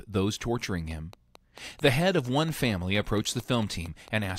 those torturing him. The head of one family approached the film team and asked